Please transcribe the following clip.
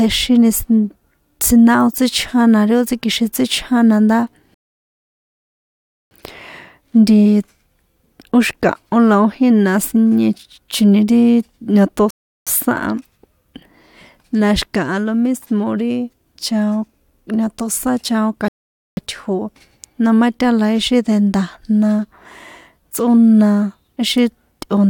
tsotsjexini ss siná ó tsíchjá na ri ó tsíkjixin tsíchján na ndá nti ó xi̱kahó la ó jina siniechoni ti niotosán a la xi̱kaha lo mismo ri chaon niotosán chaon kaṭjo̱ noma taha la ixi de nda̱jna tsꞌóna ixi tꞌo̱